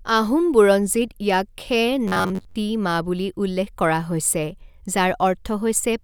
আহোম বুৰঞ্জীত ইয়াক খে নাম তি মা বুলি উল্লেখ কৰা হৈছে যাৰ অৰ্থ হৈছে